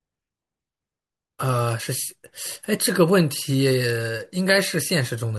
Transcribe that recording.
呃，是现，哎，这个问题呃应该是现实中的